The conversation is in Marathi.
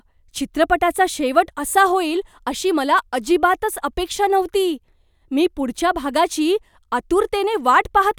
चित्रपटाचा शेवट असा होईल अशी मला अजिबातच अपेक्षा नव्हती. मी पुढच्या भागाची आतुरतेने वाट पाहत